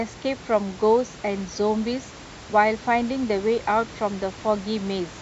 escape from ghosts and zombies while finding the way out from the foggy maze